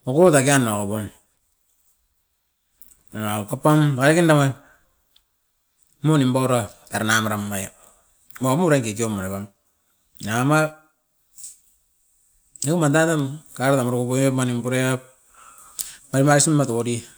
okot aken nongokoi, era okapam nangaken danai mau nimparat tara na mara mamai et. Maumu rain kikio marepam, denamai deuman dadem kain a morokokoa manim pureait emais ama tokoti